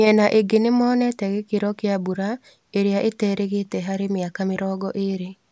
Mĩena ĩngĩ nĩmonete gĩkĩro kĩa mbura ĩrĩa ĩterĩgĩte harĩ mĩaka mĩrongo-ĩrĩ.